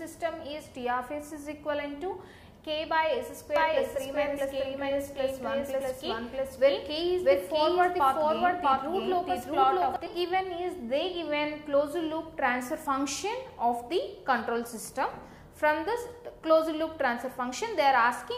system is T of S is equivalent to k by S square plus 3 minus k into S plus 1 plus k where k is the forward path gain, the root locus plot of the given is they given closed loop transfer function of the control system. From this closed loop transfer function, they are asking